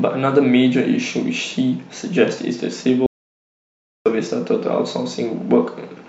but another major issue she suggests is the civil service started outsourcing work and